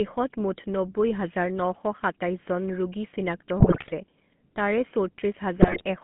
দেশত মুঠ নব্বৈ হাজাৰ ন শ সাতাইছ জন ৰোগী চিনাক্ত হৈছে তাৰে চৌত্ৰিছ হাজাৰ এশ